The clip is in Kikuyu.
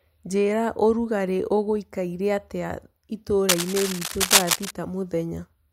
njĩĩraũrũgarĩ uguikaire atĩa itũra ini ritu thaa thĩta mũthenya